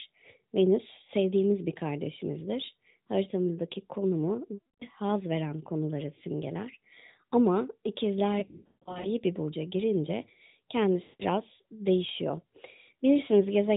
Venüs sevdiğimiz bir kardeşimizdir. Haritamızdaki konumu haz veren konuları simgeler. Ama ikizler gibi havai bir burca girince kendisi biraz değişiyor. Bilirsiniz